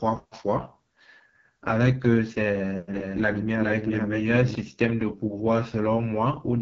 trois fois, avec euh, c'est l'animé avec le meilleur système de pouvoir selon moi,